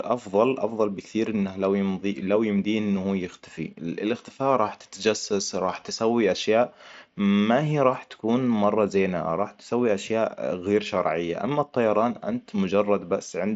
افضل افضل بكثير انه لو يمديه لو يمديه ان هو يختفي. الاختفاء راح تتجسس راح تسوي اشياء ما هي راح تكون مرة زينة. راح تسوي اشياء غير شرعية. اما الطيران انت مجرد بس عندك